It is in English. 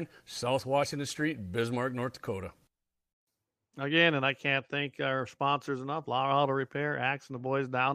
South Washington Street, Bismarck, North Dakota. Again, and I can't thank our sponsors enough. Lauer Auto Repair, Axe and the boys down